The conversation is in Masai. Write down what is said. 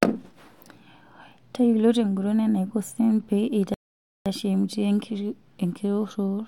Tayiolo tenguton enaiko nosesen pee eitashe emtii enkiurriurr.